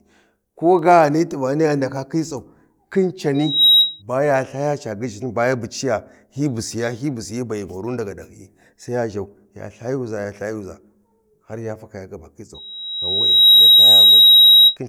ko ga Ghani t’ivani ya ndaka khitsau khin cani baya lthaya ca ghizhisin ba hyi bayi gwaruni dahyi sai ya zhau ya lthayuza har yafaka ya ga ba khitsau ghan we’e yan ya lthaya ghamai khim